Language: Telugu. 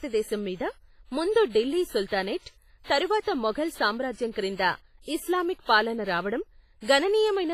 భారతదేశం మీద ముందు ఢిల్లీ సుల్తానేట్ తరువాత మొఘల్ సామ్రాజ్యం క్రింద ఇస్లామిక్ పాలన రావడం, గణనీయమైన